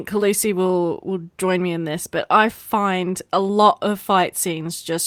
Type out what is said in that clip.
Lucy will will join me in this, but I find a lot of fight scenes just